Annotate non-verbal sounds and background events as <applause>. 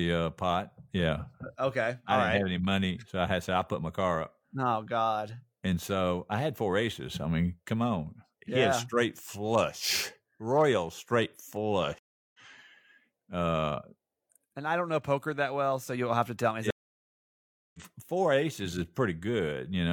the uh, pot. Yeah. Uh, okay. I All didn't right. have any money, so I had to I put my car up. Oh God. And so I had four aces. I mean, come on. Yeah. He had straight flush, <laughs> royal straight flush. Uh, and I don't know poker that well, so you'll have to tell me. Is, yeah, four aces is pretty good. You